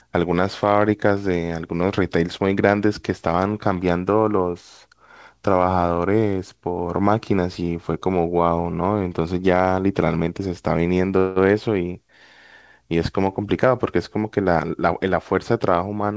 algunas fábricas de algunos retails muy grandes que estaban cambiando los trabajadores por máquinas y fue como wow, ¿no? Entonces ya literalmente se está viniendo eso y, y es como complicado porque es como que la, la, la fuerza de trabajo humana